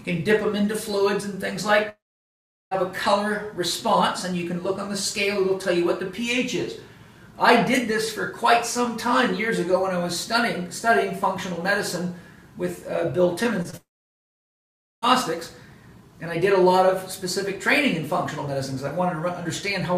You can dip them into fluids and things like have a color response, and you can look on the scale, it'll tell you what the pH is. I did this for quite some time years ago when I was studying, studying functional medicine with uh, Bill Timmins, the Diagnostics. And I did a lot of specific training in functional medicine because I wanted to understand how